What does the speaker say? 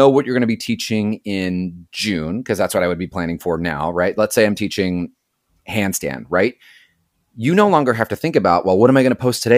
what you're going to be teaching in june because that's what i would be planning for now right let's say i'm teaching handstand right you no longer have to think about, well, what am I going to post today